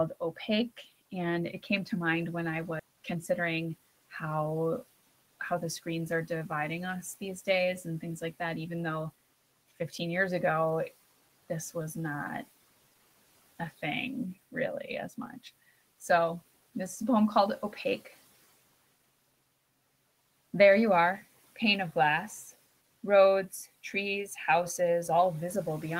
Opaque, and it came to mind when I was considering how how the screens are dividing us these days and things like that even though 15 years ago this was not a thing really as much so this is a poem called opaque there you are pane of glass roads trees houses all visible beyond